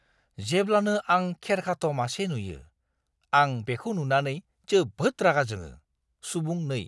जेब्लानो आं खेरखाथ' मासे नुयो, आं बेखौ नुनानै जोबोद रागा जोङो। (सुबुं 2)